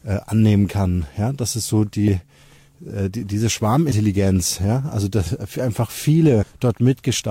äh, annehmen kann? Ja, das ist so die, äh, die, diese Schwarmintelligenz, ja, also dass einfach viele dort mitgestalten,